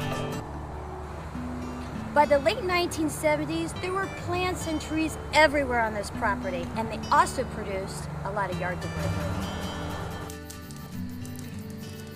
By the late 1970s, there were plants and trees everywhere on this property, and they also produced a lot of yard debris.